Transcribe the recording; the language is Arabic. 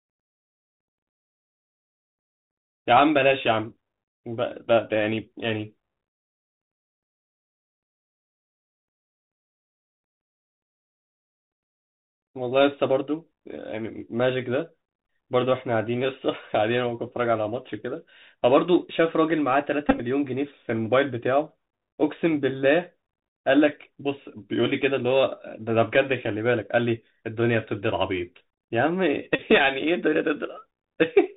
يا عم بلاش يا عم ب- ده ده يعني يعني والله يا اسطى برضه يعني ماجيك ده برضه احنا قاعدين يا اسطى قاعدين انا بتفرج على ماتش كده فبرضه شاف راجل معاه 3 مليون جنيه في الموبايل بتاعه اقسم بالله قال لك بص بيقول لي كده اللي هو ده ده بجد خلي بالك قال لي الدنيا بتدي العبيط يا عم يعني ايه الدنيا بتدي العبيط؟